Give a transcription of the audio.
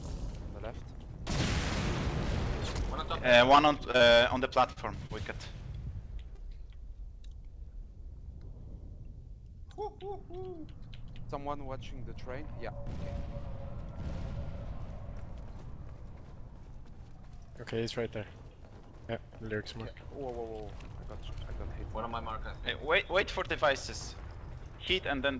on the left. One on top. Uh, one on uh, on the platform. Wicket. Someone watching the train? Yeah. Okay. Okay, he's right there. Yeah, lyrics mark. Whoa, whoa, whoa. I got, I got hit. One of my markers. Hey, wait, wait for devices. Hit and then